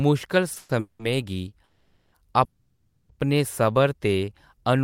मुश्कल समें गी अपने सबर ते